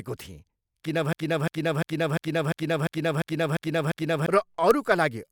थिएँ किनभने र अरूका लागि